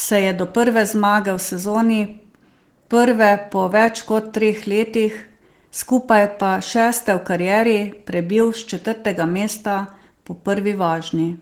se je do prve zmage v sezoni, prve po več kot treh letih, skupaj pa šeste v karieri, prebil s četrtega mesta po prvi vožnji.